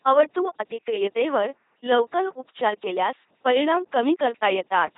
अवटु अतिक्रियतेवर लवकर उपचार केल्यास परिणाम कमी करता येतात.